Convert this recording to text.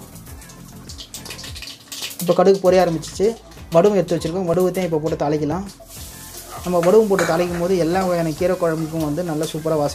இப்போ கடுகு பொரிய ஆரம்பிச்சிச்சு வடுவும் எடுத்து வச்சுருக்கோம் வடுவத்தையும் இப்போ போட்டு தாளிக்கலாம் நம்ம வடுவும் போட்டு தலைக்கும் போது எல்லா வகையான கீரை குழம்புக்கும் வந்து நல்லா சூப்பராக